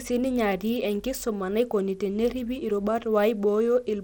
sininye atii enkisuma naikoni teneripi irubat waiboyo